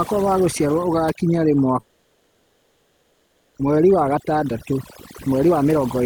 wakwa wa gũciarwo ũgakinya rĩ mwaka mweri wa gatandatũ, mweri wa mĩrongo